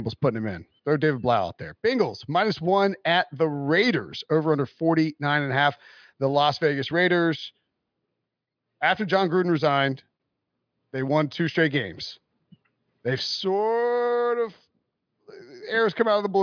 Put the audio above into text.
putting him in. Throw David Blough out there. Bengals minus one at the Raiders over under 49 and a half. The Las Vegas Raiders, after Jon Gruden resigned, they won two straight games. They've sort of errors come out of the balloon